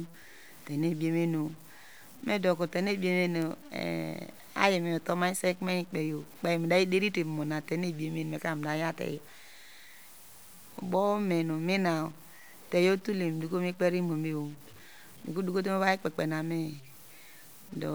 mido ku tenu ebiyemen, ayime otuma seko mekpeyo kpei midaderite mu unatenu ebiyemen meka midayorte oyor, ubow ome numina, tayo utule midoko mikperi imome, mikro dokote mu ovai kpekpena me do